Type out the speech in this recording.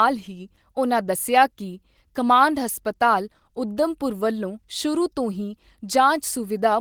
ਹੀ ਉਨ੍ਹਾਂ ਦੱਸਿਆ ਕਿ ਕਮਾਂਡ ਹਸਪਤਾਲ ਉਧਮਪੁਰ ਵੱਲੋਂ ਸ਼ੁਰੂ ਤੋਂ ਹੀ ਜਾਂਚ ਸੁਵਿਧਾ